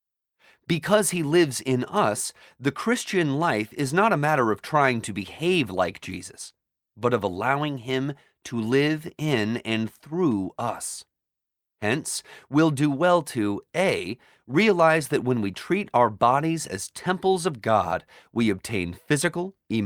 Because he lives in us, the Christian life is not a matter of trying to behave like Jesus, but of allowing him to live in and through us. Hence, we'll do well to A. Realize that when we treat our bodies as temples of God, we obtain physical,